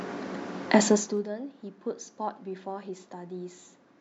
as a student he put sport before his studies